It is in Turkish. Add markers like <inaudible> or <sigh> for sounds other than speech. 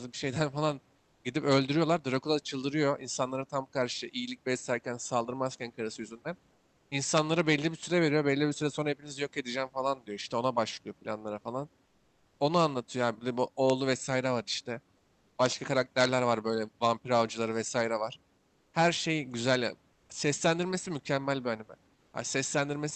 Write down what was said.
bir şeyden <laughs> falan gidip öldürüyorlar. Drakula çıldırıyor. İnsanlara tam karşı iyilik beslerken saldırmazken karısı yüzünden. İnsanlara belli bir süre veriyor. Belli bir süre sonra hepinizi yok edeceğim falan diyor. İşte ona başlıyor planlara falan. Onu anlatıyor abi. Bir de bu oğlu vesaire var işte. Başka karakterler var böyle vampir avcıları vesaire var. Her şey güzel. ya. Seslendirmesi mükemmel bir anime. Ha, Seslendirmesi